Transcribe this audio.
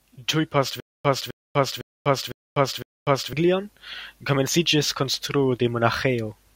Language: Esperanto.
Tuj post Anglion komenciĝis konstruo de monaĥejo.